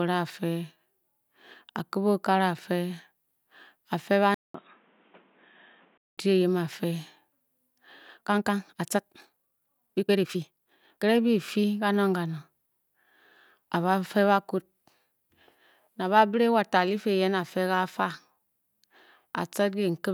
a-fe a-kibè okare a-fe, a-fe bano, a-jyi eyim a-fe kangkang a-tcid bi kped e-fii, nkere byi fii kanong kanong, a-ba-fe bakwud na a ba bire water leaf eyen a-fe ga fa, atcid kehnkibe